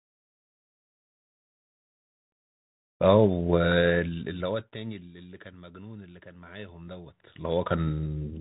اه واللي هو التاني اللي اللي كان مجنون اللي كان معاهم دوت اللي هو كان